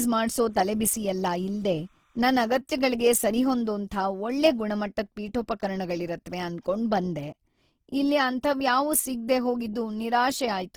ಮಾಡ್ಸೋ ತಲೆಬಿಸಿಯೆಲ್ಲ ಇಲ್ದೇ ನನ್ ಅಗತ್ಯಗಳ್ಗೆ ಸರಿಹೊಂದೋಂಥ ಒಳ್ಳೆ ಗುಣಮಟ್ಟದ್ ಪೀಠೋಪಕರಣಗಳಿರತ್ವೆ ಅನ್ಕೊಂಡ್‌ಬಂದೆ. ಇಲ್ಲಿ ಅಂಥವ್ಯಾವು ಸಿಗ್ದೇ ಹೋಗಿದ್ದು ನಿರಾಶೆ ಆಯ್ತು.